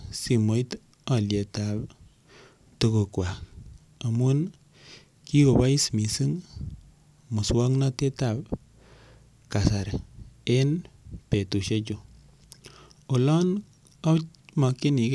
simoit oliet ap tukuk kwach amun kikobois mising muswongnotet ap kasari en betushek chu olon amakchinike